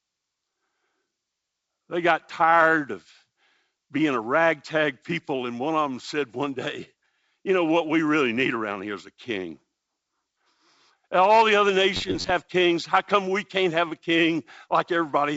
They got tired of being a ragtag people, and one of them said one day, You know, what we really need around here is a king. All the other nations have kings. How come we can't have a king like everybody